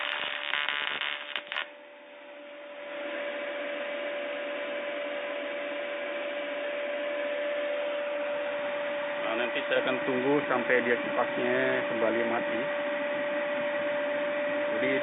nah nanti saya akan tunggu sampai dia kipasnya kembali mati jadi